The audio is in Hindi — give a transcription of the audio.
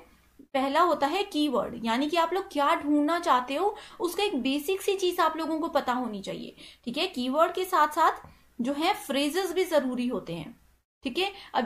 पहला होता है कीवर्ड यानी कि आप लोग क्या ढूंढना चाहते हो उसका एक बेसिक सी चीज़ आप लोगों को पता होनी चाहिए ठीक है कीवर्ड के साथ साथ जो है फ्रेजेस भी ज़रूरी होते हैं ठीक है अब